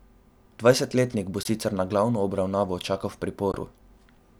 Dvajsetletnik bo sicer na glavno obravnavo čakal v priporu.